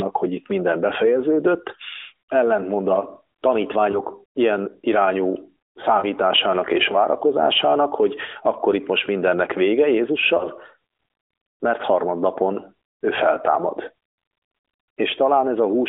hogy itt minden befejeződött, ellentmond a tanítványok ilyen irányú számításának és várakozásának, hogy akkor itt most mindennek vége Jézussal, mert harmadnapon ő feltámad. És talán ez a